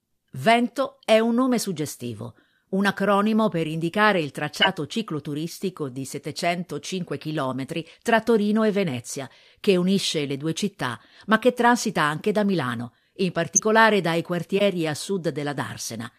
Vento è un nome suggestivo, un acronimo per indicare il tracciato cicloturistico di 705 km tra Torino e Venezia, che unisce le due città, ma che transita anche da Milano, in particolare dai quartieri a sud della Darsena